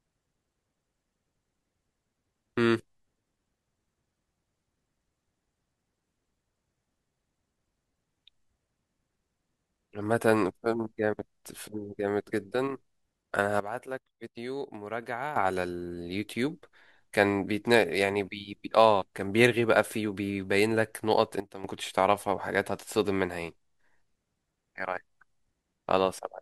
امم عامه فيلم جامد فيلم جامد جدا انا هبعت لك فيديو مراجعة على اليوتيوب كان بيتنا يعني بي... بي... اه كان بيرغي بقى فيه وبيبين لك نقط انت ما كنتش تعرفها وحاجات هتتصدم منها يعني ايه رايك خلاص